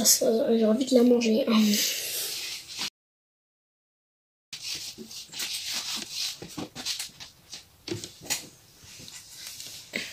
j'ai envie de la manger.